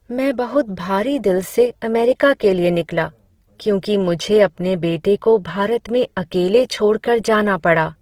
मैं बहुत भारी दिल से अमेरिका के लिए निकला क्योंकि मुझे अपने बेटे को भारत में अकेले छोड़ कर जाना पड़ा।